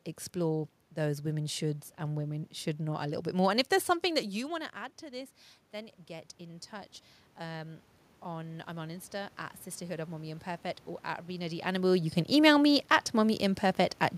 explore those women shoulds and women should not a little bit more. And if there's something that you want to add to this, then get in touch. Um, on I'm on Insta at Sisterhood of Mommy Imperfect or at Rena D Animal. You can email me at mommyimperfect at